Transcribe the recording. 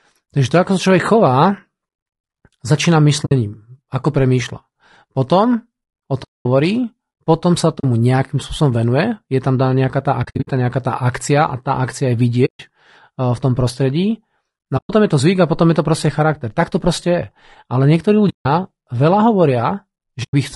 Takže to, ako sa človek chová, začína myslením ako premýšľa. Potom o tom hovorí, potom sa tomu nejakým spôsobom venuje, je tam dá nejaká tá aktivita, nejaká tá akcia a tá akcia je vidieť e, v tom prostredí. No potom je to zvyk a potom je to proste charakter. Tak to proste je. Ale niektorí ľudia veľa hovoria, že by